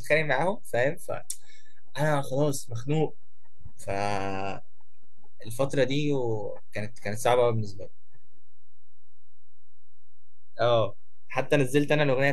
ومتخانق معاهم فاهم فانا خلاص مخنوق ف الفترة دي وكانت كانت صعبة أوي بالنسبة لي اه حتى نزلت أنا الأغنية